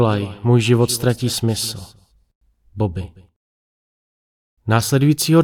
udělají, můj život ztratí smysl. Bobby. Následujícího